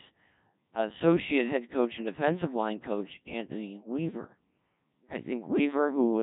associate head coach and defensive line coach Anthony Weaver. I think Weaver, who